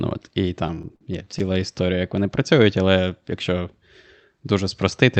І там є ціла історія, як вони працюють, але якщо дуже спростити,